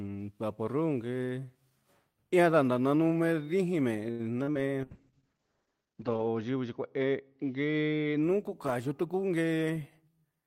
un vapurud jé iha na nanunje ndijemen, namen yuu nanijen nen ngue, ingue yuku kanxu teyunke